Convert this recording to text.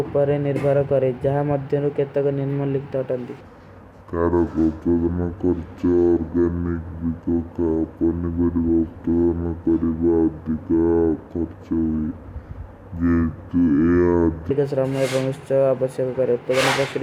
ଉପରେ ନିର୍ଭର କରେଂ। ଜହାଂ ମଦ୍ଯନୋଂ କେତା କା ନିନମୁଲିକ ଥୋଟନ୍ଦୀ। କାରକ ଉପ୍ତଦନ କର୍ଚ ଆର୍ଗାନିକ ବୀକୋ କା ପଣିପରୀବା ଉପ୍ତଦନ କରେଂ। ଅଧିକା ଖର୍ଚ ହୁଈ। ଅଧିକା ଖର୍ଚ ହୁଈ।